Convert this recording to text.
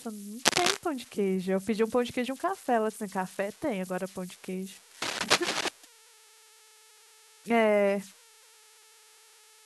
não tem pão de queijo. Eu pedi um pão de queijo e um café. Ela disse, assim, café tem, agora pão de queijo. É,